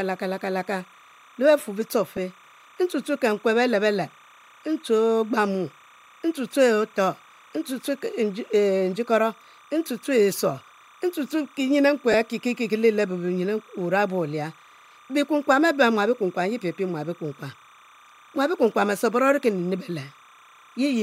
laka laka, le betuor bitchong fe ntue tue kekue beleb beleb, ntue ogbamu ntutue ofo, entute tuevnjikoro, ntutue iso, ntutue kinyin ekue aki lebolebo wurang abue olior bikum kuam abia, yi e'piepie mual bikumkuam, myal bikuorkuam asoboro arikinene beleb, yi